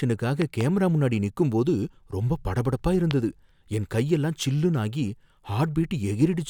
ஆடிஷனுக்காக camera முன்னாடி நிக்கும்போது ரொம்ப படபடப்பா இருந்தது, என் கையெல்லாம் சில்லுனு ஆகி ஹாட் பீட் எகிறிடுச்சி